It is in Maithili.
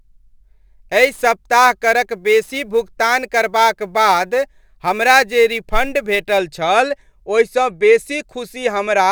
एहि सप्ताह करक बेसी भुगतान करबाक बाद हमरा जे रिफंड भेटल छल ओहिसँ बेसी खुशी हमरा